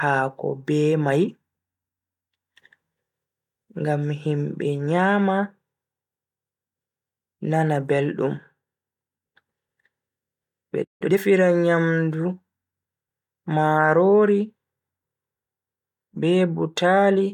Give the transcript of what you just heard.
hako be mai ngam himbe nyama nana beldum. Bedo defira nyamdu marori be butaali